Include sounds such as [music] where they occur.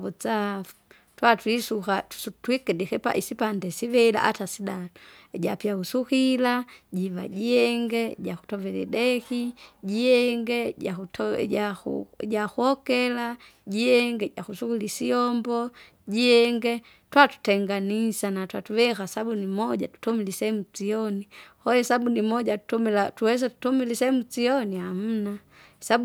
vusaafi. Twatwisuka tusu twikide ikipa- isipande sivira hata hata sidana, ijapya wusukira, jiva jienge jakutovera ideki, [noise] jienge jakutowe ijaku- ijakokera, jienge jukusukira isyombo, jienge twatutenganisa natwavika sabuni moja tutumile isehemu tsyoni. Kwahiyo isabuni moja tutumila twesa tutumila isehemu syoni hamuna, [noise] isabuni